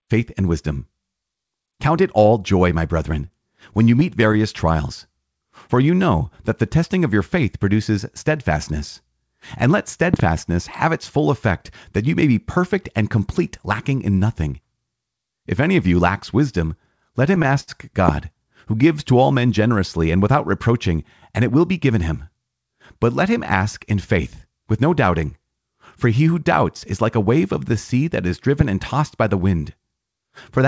Faith and wisdom. Count it all joy, my brethren when you meet various trials. For you know that the testing of your faith produces steadfastness. And let steadfastness have its full effect, that you may be perfect and complete, lacking in nothing. If any of you lacks wisdom, let him ask God, who gives to all men generously and without reproaching, and it will be given him. But let him ask in faith, with no doubting. For he who doubts is like a wave of the sea that is driven and tossed by the wind. For